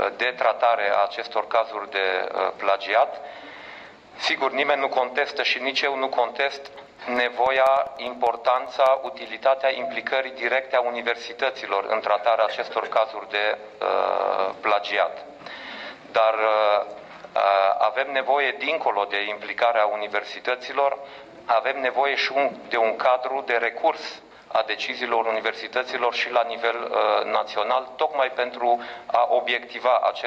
de tratare a acestor cazuri de plagiat. Sigur, nimeni nu contestă și nici eu nu contest nevoia, importanța, utilitatea implicării directe a universităților în tratarea acestor cazuri de uh, plagiat. Dar uh, uh avem nevoie, dincolo de implicarea universităților, avem nevoie și un, de un cadru de recurs a deciziilor universităților și la nivel uh, național, tocmai pentru a obiectiva